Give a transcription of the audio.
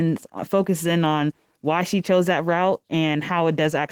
focuses in on why she chose that route and how it does actually